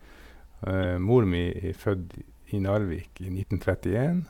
Mor mi er født i Narvik i nitten trettien.